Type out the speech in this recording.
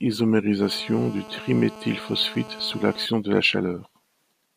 isomérisation du triméthylphosphite sous l'action de la chaleur.